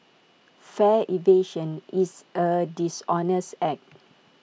fare evasion is A dishonest act